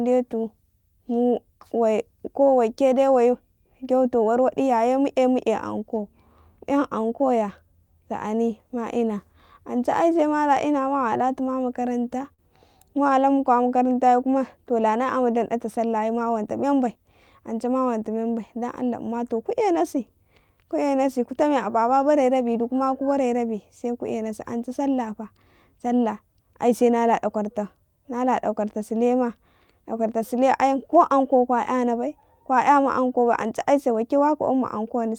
detumu wai ko waike de we gyaeuto war wadi dai yaye mu ey nu eyi anko en anko ya ance aise mala ina mala wala a makaranta mawalan muku a makaranata ye to la nala ina tumu dando ta sallah ma wanta menbai ance ma wanta memmbai, don allah umma to ku enasi, ku enasi ku tame a baba bare rabi dukuma ku bare rabe se ku enasi ance anse nala da kwarta nala dakwarta sulema. da kwarta sule ayan ko anko kwa yana bai kwa yamu anko bai ance aise lauke waka kwayinma anko